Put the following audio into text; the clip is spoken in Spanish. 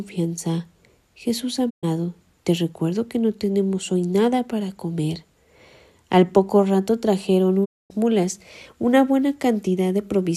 confianza Jesús amado, te recuerdo que no tenemos hoy nada para comer. Al poco rato trajeron mulas, una buena cantidad de